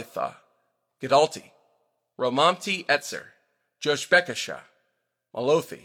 Eliathah, Giddalti, Romamti Etzer, Joshbekashah, Mallothi,